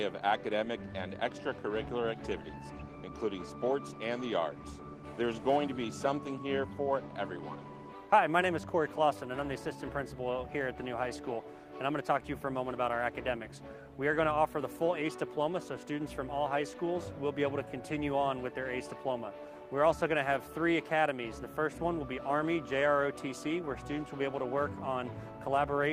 of academic and extracurricular activities, including sports and the arts. There's going to be something here for everyone. Hi, my name is Corey Clausen and I'm the assistant principal here at the new high school and I'm going to talk to you for a moment about our academics. We are going to offer the full AICE diploma so students from all high schools will be able to continue on with their AICE diploma. We're also going to have three academies. The first one will be Army JROTC where students will be able to work on collaboration,